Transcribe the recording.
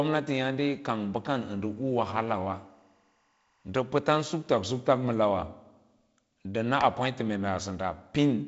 gomnati yi kang bakam nda ba wahala ban da palan sutak sutak ma lawa nda na apamtinent sanda pin